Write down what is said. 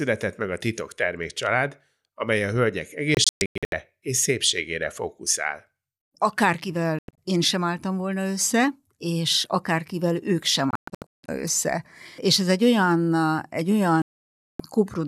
született meg a titok termékcsalád, amely a hölgyek egészségére és szépségére fókuszál. Akárkivel én sem álltam volna össze, és akárkivel ők sem álltak volna össze. És ez egy olyan, egy olyan